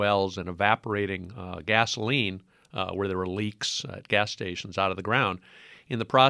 wells and evaporating uh, gasoline uh, where there were leaks at gas stations out of the ground. In the